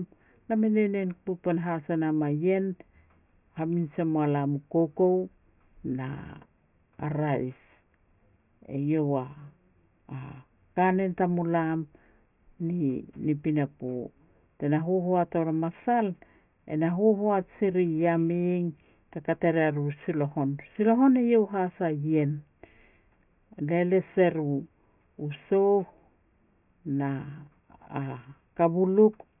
lam e nen nen ku panahas e nam a ien, habinij e mua lam u koukou na a rais, eiau a-a kanen tamulam ni-ni pinapo. Te ne hohoat uar a masal, e na hohoat si ri Yameng te kat e ria ru silohon. Silohon eiau has a ien, ne les er u souh na a kabuluk